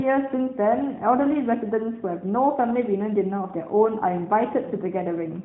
year since then elderly residents who have no family reunion dinner of their own are invited to the gathering